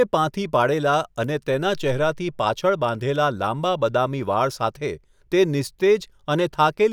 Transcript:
પાથી પાળેલાં અને તેના ચહેરાથી પાછળ બાંધેલાં લાંબા બદામી વાળ સાથે તે નિસ્તેજ અને થાકેલી